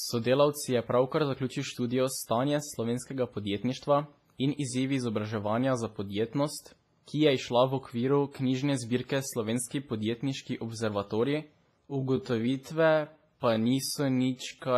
S sodelavci je pravkar zaključil študijo Stanje slovenskega podjetništva in izzivi izobraževanja za podjetnost, ki je izšla v okviru knjižne zbirke Slovenski podjetniški observatorij, ugotovitve pa niso nič